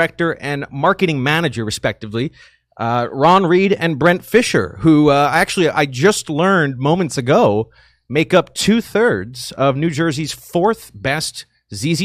Director and Marketing Manager, respectively, uh, Ron Reed and Brent Fisher, who uh, actually I just learned moments ago make up two thirds of New Jersey's fourth best ZZ